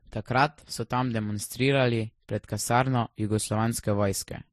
Takrat so tam demonstrirali pred kasarno jugoslovanske vojske.